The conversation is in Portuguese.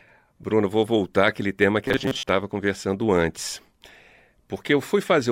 Bruno, vou voltar àquele tema que a gente estava conversando antes. Porque eu fui fazer